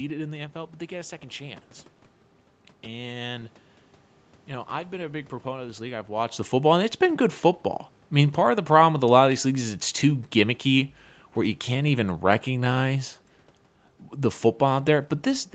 in the NFL, but they get a second chance. And you know, I've been a big proponent of this league. I've watched the football, and it's been good football. I mean, part of the problem with a lot of these leagues is it's too gimmicky where you can't even recognize the football out there. But this,